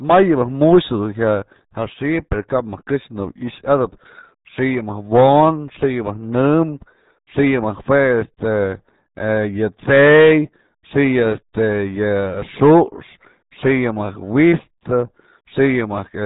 may yë mëjk mu'uxë du ja xi'i, pero kap mëk këxë nyawa i'ixadëp, xi'i yë mëjk wo'on, xi'i yë mëjk nëmkë, xi'i yë mëjk jue este yë t'se'ey, xi'i yë este xu'ux, xi'i yë mëjk wi'istë, xi'i yë mëjk